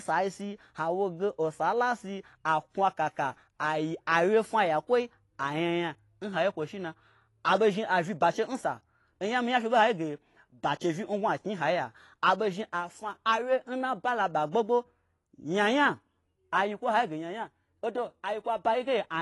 sai si hawo ge osalasi a knwu akaka ayi awyefwna ayakwoi anyanya nhaiye kwo shina. aɓozhni avyi bache nsa onya minya fye ɓo nhaiye ge bache vyi ngnwaknyi n haiyia. aɓo zhni afwna awye nnaba laɓa gbogbo nyanya aiyikwo n haiye ge nyanya odo ayi abayi ge